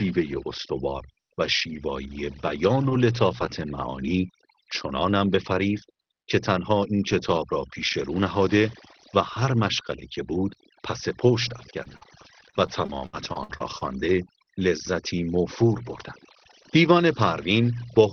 شیوه استوار و شیوایی بیان و لطافت معانی چنانم بفریفت که تنها این کتاب را پیش رو نهاده و هر مشغله که بود پس پشت افکندم و تمامت آن را خوانده لذتی موفور بردم. دیوان پروین با